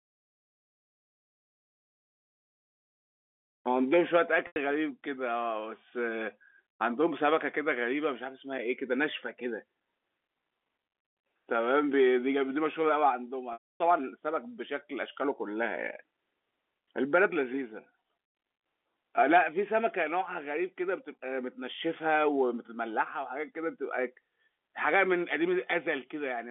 عندهم شويه اكل غريب كده اه بس آه، عندهم سمكه كده غريبه مش عارف اسمها ايه كده ناشفه كده تمام بي- دي دي مشهوره قوي عندهم طبعا السمك بشكل اشكاله كلها يعني البلد لذيذه آه، لا في سمكه نوعها غريب كده بتبقى متنشفه ومتملحه وحاجات كده بتبقى حاجه من قديم الازل كده يعني